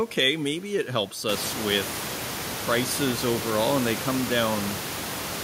okay, maybe it helps us with prices overall and they come down